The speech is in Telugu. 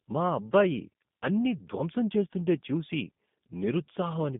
మా అబ్బాయి అన్నీ ధ్వంసం చేస్తుంటే చూసి నిరుత్సాహం